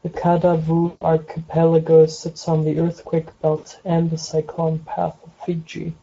The Kadavu archipelago sits on the earthquake belt and the cyclone path of Fiji.